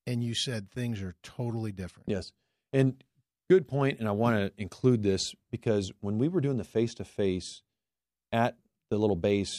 and you said things are totally different. Yes, and good point, and I want to include this because when we were doing the face to face at the little base,